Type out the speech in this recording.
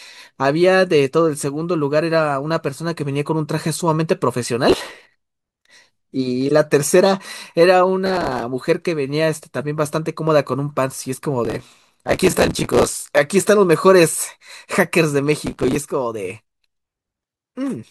había de todo el segundo lugar era una persona que venía con un traje sumamente profesional y la tercera era una mujer que venía este también bastante cómoda con un pants y es como de aquí están chicos, aquí están los mejores hackers de México y es como de mm,